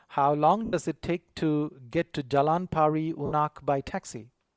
how long does it take to get to Jalan Pari Unak by taxi